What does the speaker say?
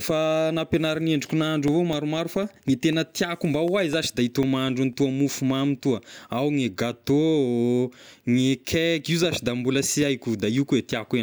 efa nampiaganarin' iendriko nahandro avao maromaro fa ny tegna tiako mba ho hay zashy da ito mahandro an'itoa mofomamy toa, ao gne gateau, gne cake, io zashy da mbola sy haiko, da io koa tiako